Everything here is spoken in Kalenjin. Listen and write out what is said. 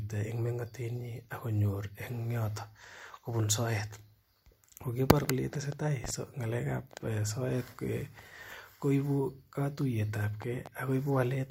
chito en meng'otet nyin ak konyor en yoton kobun soet ak kibor kole tesetai ng'alek ab soet koibu katuiyet ab gee ak koibu walet